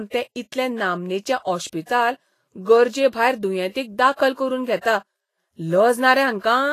तें इतलें नामनेचें ओश्पिताल गरजेभायर दुयेंतीक दाखल करून घेता. लज ना रे हांकां?